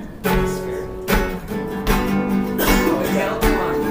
Oh, yeah.